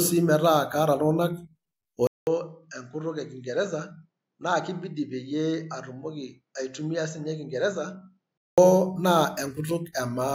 si metaa kaata iltung'anak oiro enkutuk ekinkeresa, na kibidi peyie atumoki aitumia sinye kinkeresa, hoo na enkutuk emaa